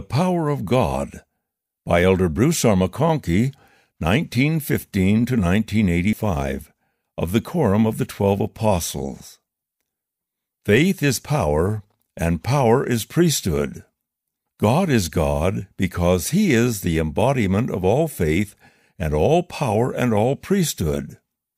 Power of God by Elder Bruce R. McConkie, 1915 to 1985, of the Quorum of the Twelve Apostles. Faith is power, and power is priesthood. God is God because He is the embodiment of all faith and all power and all priesthood.